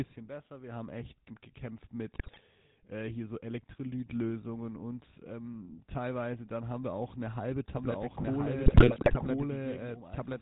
bisschen besser. Wir haben echt gekämpft mit äh, hier so Elektrolytlösungen und ähm, teilweise dann haben wir auch eine halbe Tablette Kohle äh, gegeben, um einfach